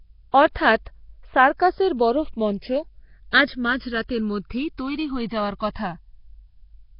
অর্থাৎ সার্কাসের বরফমঞ্চ আজ মাঝরাতের মধ্যেই তৈরি হয়ে যাওয়ার কথা